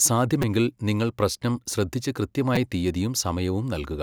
സാധ്യമെങ്കിൽ, നിങ്ങൾ പ്രശ്നം ശ്രദ്ധിച്ച് കൃത്യമായ തീയ്യതിയും സമയവും നൽകുക.